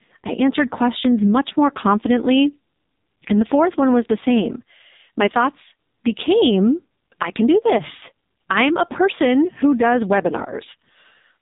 I answered questions much more confidently. And the fourth one was the same. My thoughts became I can do this. I'm a person who does webinars.